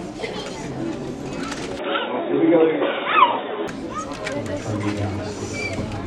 Here we go.